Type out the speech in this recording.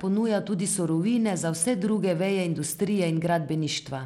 ponuja tudi surovine za vse druge veje industrije in gradbeništva.